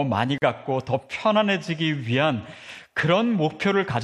많이 갖고 더 편안해지기 위한 그런 목표를